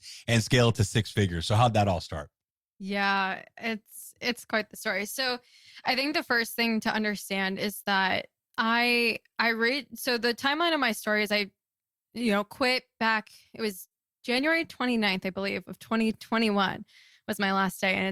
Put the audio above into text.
and scale it to six figures. So how'd that all start? Yeah, it's it's quite the story. So, I think the first thing to understand is that I I read so the timeline of my story is I you know quit back it was January 29th I believe of 2021 was my last day and